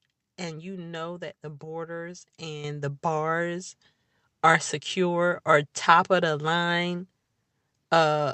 and you know that the borders and the bars are secure or top of the line uh,